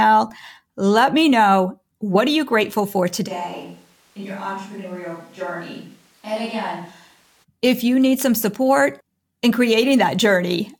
email. Let me know what are you grateful for today in your entrepreneurial journey? And again, if you need some support in creating that journey,